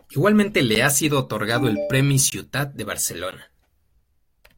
Igualmente le ha sido otorgado el "Premi Ciutat de Barcelona".